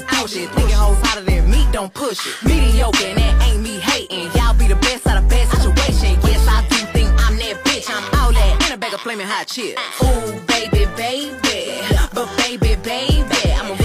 bullshit. Thinking hoes hotter than meat, don't push it. Mediocre, and that ain't me hating. Y'all be the best out of bad situation. Yes, I do think I'm that bitch. I'm all that in a bag of flaming hot chips. Ooh, baby, baby. But baby, baby. I'm a